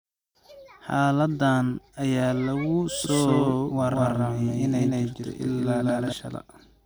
Xaaladdan ayaa lagu soo waramayaa inay jirto ilaa dhalashada.